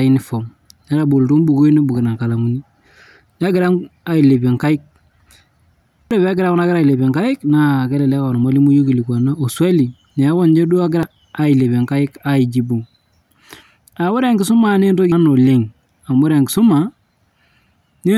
uniform onkalamuni negira ailepie nkaik orw pegira ailepie nkaik na kelelek aa ormalimui oikilikuanuq oswali neaku ninye duo egira ailepie nkaik aijibu amu orw enkisuma na entoki etipat oleng amu ore enkisuma na